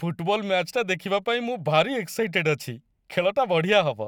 Football ମ୍ୟାଚ୍‌ଟା ଦେଖିବା ପାଇଁ ମୁଁ ଭାରି ଏକ୍‌ସାଇଟେଡ୍ ଅଛି! ଖେଳଟା ବଢ଼ିଆ ହବ ।